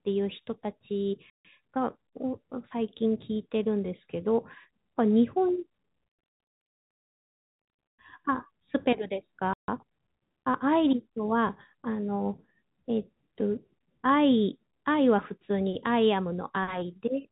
ていう人たちが、を最近聞いてるんですけど、やっぱ日本、あ、スペルですかあ、愛理とは、あの、えっと、愛、愛は普通に、アイアムの愛で、